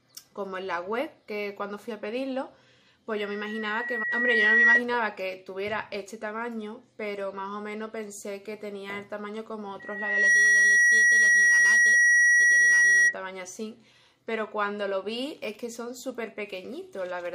como en la web, que cuando fui a pedirlo, pues yo me imaginaba que, hombre, yo no me imaginaba que tuviera este tamaño, pero más o menos pensé que tenía el tamaño como otros labiales de W7, los Mate, que tienen más o menos un tamaño así, pero cuando lo vi es que son súper pequeñitos, la